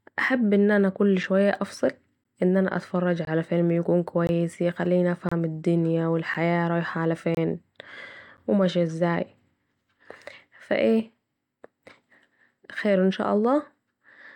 أحب أن أننا كل شويه أفصل أننا أتفرج على فيلم يكون كويس يخليني افهم الدنيا و الحياه رايحه فين وماشيه ازاي ، فا ايه ؟ خير أن شاء الل